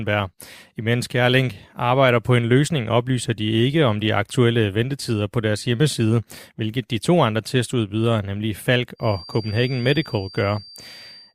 Imens Kærling arbejder på en løsning, oplyser de ikke om de aktuelle ventetider på deres hjemmeside, hvilket de to andre testudbydere, nemlig Falk og Copenhagen Medical, gør.